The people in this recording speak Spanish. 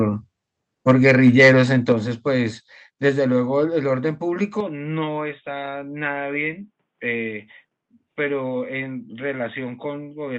por guerrilleros. Entonces, pues, desde luego el, el orden público no está nada bien. eh, pero en relación con gobiernos